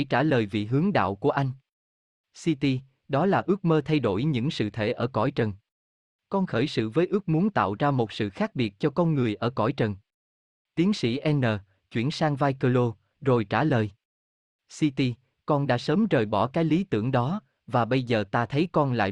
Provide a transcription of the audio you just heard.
trả lời vị hướng đạo của anh. CT, đó là ước mơ thay đổi những sự thể ở cõi trần. Con khởi sự với ước muốn tạo ra một sự khác biệt cho con người ở cõi trần. Tiến sĩ N, chuyển sang vai Clo, rồi trả lời. CT, con đã sớm rời bỏ cái lý tưởng đó, và bây giờ ta thấy con lại